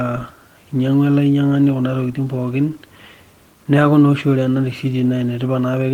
aa inyiang'ua ele ainyiangani Kuna tokitin pookin. neeku naa ore oshi ena receipt ene tipat naa pee